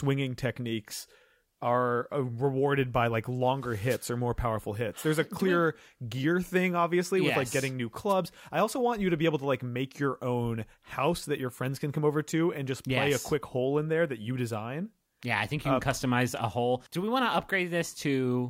swinging techniques are uh, rewarded by like longer hits or more powerful hits. There's a clear gear thing, obviously, with yes. like getting new clubs. I also want you to be able to like make your own house that your friends can come over to and just play yes. a quick hole in there that you design. Yeah, I think you can uh, customize a hole. Do we want to upgrade this to